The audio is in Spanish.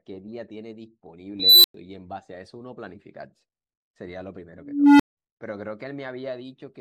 qué día tiene disponible eso y en base a eso uno planificarse. Sería lo primero Pero creo que él me había dicho que